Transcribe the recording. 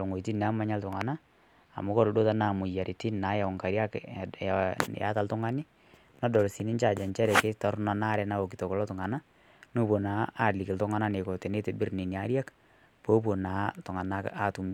nghojitin namanya ltung'anaa amu kore duo tanaa moyaritin nayau nkariak iataa ltung'ani nedol sii ninshee ajoo enshere keitornoo anaa aree nawokitoo kuloo tung'anaa nopuo naa alikii ltung'ana neiko teneitibir nenia ariak poopuo naa ltung'anak atum